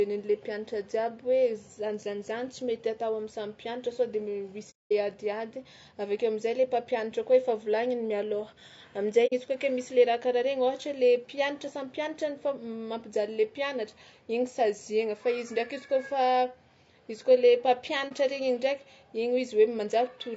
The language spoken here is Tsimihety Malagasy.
aman-drenin'le mpianatra jiaby hoe zany zany zany tsy mety atao am'samy mpianatra sao de misy adiady, avy akeo am'zay le mpampianatra koa efa volagniny mialôha amin-jainy izy koa ke misy le raha karaha regny ohatra le mpianatra samy mpianatra mif- mampijaly le mpianatra igny saziagna fa izy ndraiky izy kaofa izy koa le mpampianatra reny iny ndraiky iny no izy hoe manjary